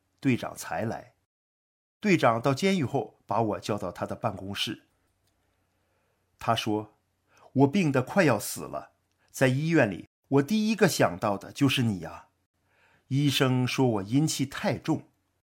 队长才来。队长到监狱后，把我叫到他的办公室。他说：“我病得快要死了，在医院里，我第一个想到的就是你呀。”医生说我阴气太重。